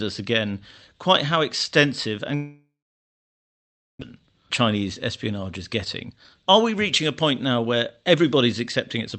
us again quite how extensive and Chinese espionage is getting. Are we reaching a point now where everybody's accepting it's a